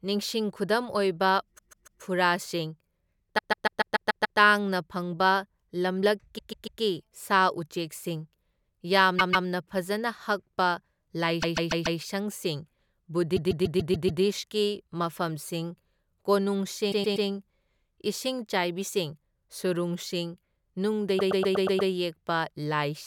ꯅꯤꯡꯁꯤꯡ ꯈꯨꯗꯝ ꯑꯣꯏꯕ ꯐꯨꯔꯥꯁꯤꯡ, ꯇꯥꯡꯅ ꯐꯪꯕ ꯂꯝꯂꯛꯀꯤ ꯁꯥ ꯎꯆꯦꯛꯁꯤꯡ, ꯌꯥꯝꯅ ꯐꯖꯅ ꯍꯛꯄ ꯂꯥꯏꯁꯪꯁꯤꯡ, ꯕꯨꯗꯙꯤꯁꯀꯤ ꯃꯐꯝꯁꯤꯡ, ꯀꯣꯅꯨꯡꯁꯤꯡ, ꯏꯁꯤꯡ ꯆꯥꯏꯕꯤꯁꯤꯡ, ꯁꯨꯔꯨꯡꯁꯤꯡ, ꯅꯨꯡꯗ ꯌꯦꯛꯄ ꯂꯥꯏꯁꯤꯡ